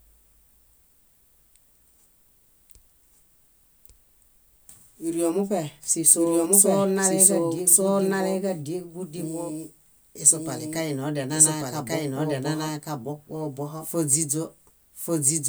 Írio muṗe sísosonaleġadiebudiebo nii isupalĩ kainiodianana kabuob obuoho fóźiźo